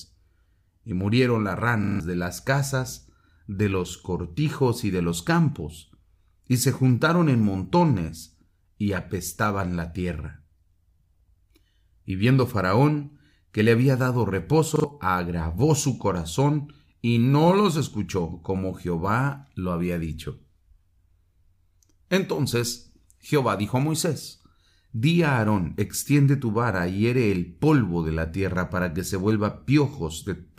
Y murieron las ranas de las casas de los cortijos y de los campos, y se juntaron en montones, y apestaban la tierra. Y viendo Faraón que le había dado reposo, agravó su corazón y no los escuchó, como Jehová lo había dicho. Entonces Jehová dijo a Moisés, Di a Aarón, extiende tu vara y hiere el polvo de la tierra para que se vuelva piojos de todo